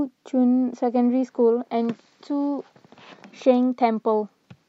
Shuqun Secondary School and Chu Sheng Temple